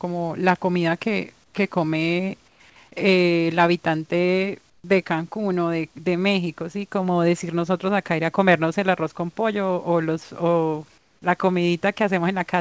como la comida que, que come eh, el habitante de Cancún o de, de México, ¿sí? Como decir nosotros acá ir a comernos el arroz con pollo o los, o la comidita que hacemos en la casa,